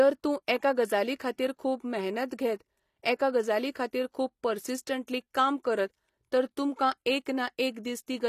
जर तूं एका गजाली खातीर खूब मेहनत घेत. एका गजाली खातीर खूब पर्सिस्टंसली काम करत तर तुमकां एक ना एक दीस ती